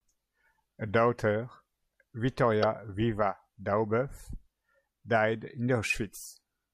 A daughter, Vittoria "Viva" Daubeuf, died in Auschwitz.